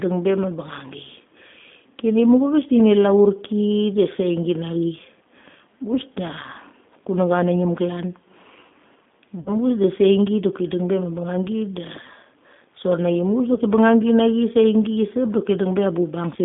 deng be ma banganggi. Kene muchaves kene raurki da seingi nachi. Mus de kunangga cha nanem glan. mus de seingi da choki deng be ma bangngi da sot nachi. Muchaves choki bangngi nachi seingi chi sep do choki deng be bubang sei,